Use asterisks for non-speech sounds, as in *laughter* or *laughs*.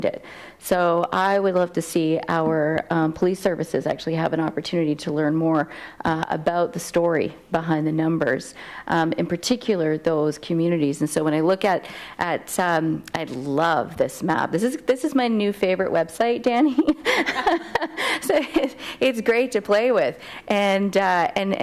it. So I would love to see our um, police services actually have an opportunity to learn more uh, about the story behind the numbers, um, in particular those communities. And so when I look at at um, I love this map. This is this is my new favorite website, Danny. *laughs* so it's, it's, great to play with and uh, and